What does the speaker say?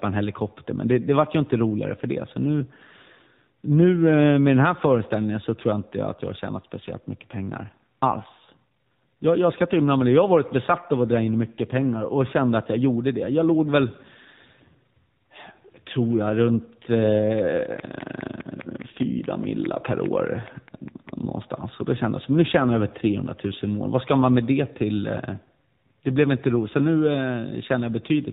en helikopter. Men det, det vart ju inte roligare för det. Så nu, nu eh, med den här föreställningen så tror jag inte att jag har tjänat speciellt mycket pengar alls. Jag, jag ska inte hymla med det. Jag har varit besatt av att dra in mycket pengar och kände att jag gjorde det. Jag låg väl, tror jag, runt eh, fyra milla per år någonstans. Och då kändes det som, nu tjänar jag över 300 000 i månaden. Vad ska man med det till? Eh? Det blev inte roligt. Så nu eh, tjänar jag betydligt